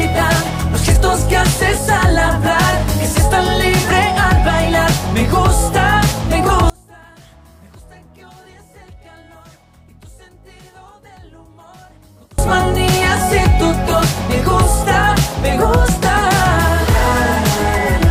los gestos que haces a la